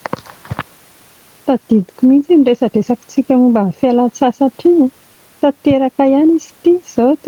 Tadidiko mihintsy iny resadresakitsika momba ny fialan-tsasatra iny a, tanteraka ihany izy ity, izao aho